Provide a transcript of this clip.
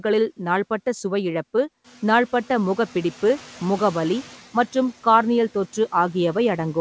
நாள்பட்ட சுவை இழப்பு, நாள்பட்ட முக பிடிப்பு, முக வலி மற்றும் கார்னியல் தொற்று ஆகியவை அடங்கும்.